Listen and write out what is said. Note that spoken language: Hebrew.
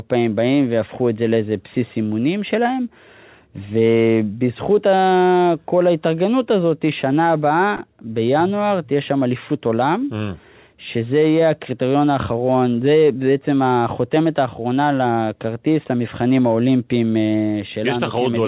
האירופאים באים והפכו את זה לאיזה בסיס אימונים שלהם. ובזכות ה... כל ההתארגנות הזאת, שנה הבאה, בינואר, תהיה שם אליפות עולם, mm. שזה יהיה הקריטריון האחרון, זה בעצם החותמת האחרונה לכרטיס, למבחנים האולימפיים אה, שלנו. כמדינה. יש תחרות